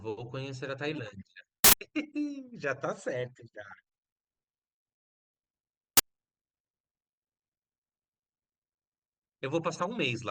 vou conhecer a Tailândia. Já tá certo, já. Eu vou passar um mês lá.